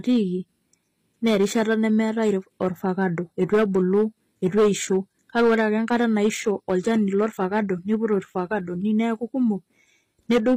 natiiki, nerishata nemeetae ofakado. Eitu ebulu, eitu eisho. Kake ore ake enkata naisho olchani lofakado, niput ifakadoni neeku kumok, nedou